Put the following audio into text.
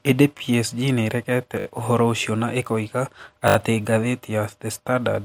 Ĩndĩ PSG nĩ ĩregete ũhoro ũcio na ĩkoiga atĩ ngathĩti ya The Standard